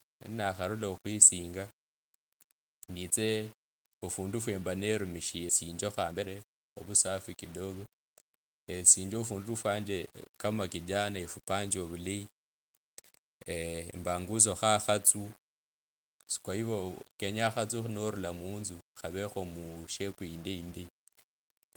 ninakharura okhwisinga nitse ofundu fwemba nerumushire esinjekho ambere ovusafi kidogo esinje ofundu fwanje kama kijana efupanje ovulaye embakhusokha okhatsa kwa hivyo kenye akhatsu norula munzu okhavekho muu mushepu yindeyi